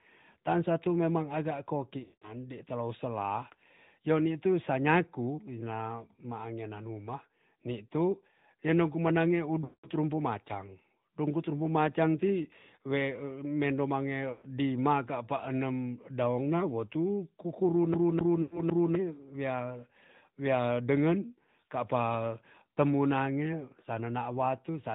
tansa tu memang aga koki mande talao sela yo nitu sa nyaku ila mange nanuma nitu eno kima nange udu terumpu macang dungku terumpu macang tii we nendo mange dima kapa enem daong na wo tu kukuru nange wia `dengen kapa temu nange sa nena watu